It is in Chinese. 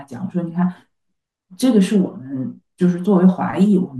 讲，我说你看，这个是我们就是作为华裔我